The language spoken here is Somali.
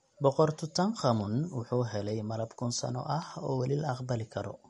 Boqor Tutankhamun wuxuu helay malab kun sano ah oo weli la aqbali karo.